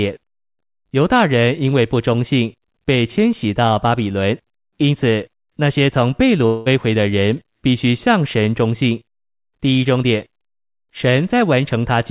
点，犹大人因为不忠信，被迁徙到巴比伦，因此那些从贝鲁归回的人，必须向神忠信。第一终点，神在完成他